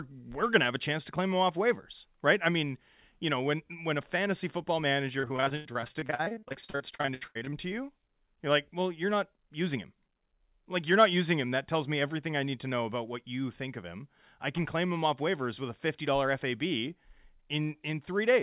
we're going to have a chance to claim him off waivers, right? I mean, you know, when when a fantasy football manager who hasn't dressed a guy like starts trying to trade him to you, you're like, well, you're not using him like you're not using him. That tells me everything I need to know about what you think of him. I can claim him off waivers with a fifty dollar FAB in in three days.